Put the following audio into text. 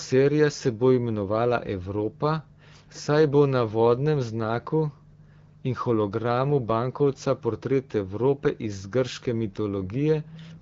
serija se bo imenovala Evropa, saj bo na vodnem znaku in hologramu bankovca portret Evrope iz grške mitologije,